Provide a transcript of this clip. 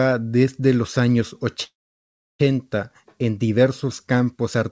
desde los años ochenta en diversos campos